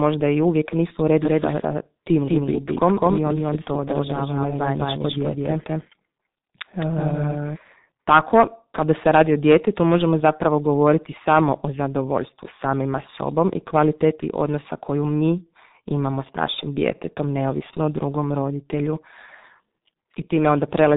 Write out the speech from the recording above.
možda i uvijek nisu u redu sa tim gubitkom i onda se to odražava i na zajedničko dijete. E, tako, kada se radi o djetetu, možemo zapravo govoriti samo o zadovoljstvu samima sobom i kvaliteti odnosa koju mi imamo s našim djetetom, neovisno o drugom roditelju. I time onda prelazimo